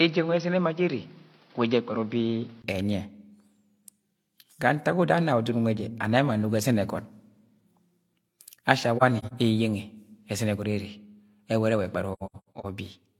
eje nwẹ ẹzẹn ema je ere wa eje ẹkpẹrẹ ubi ubi ẹnyiẹ ga ntak odo anai udut nwe anai mọ ano ga ẹzẹn ẹgọt ashi awa ni eyeyenge ẹzẹn ẹgọt ere ẹwẹ ere wa ẹkpẹrẹ ubi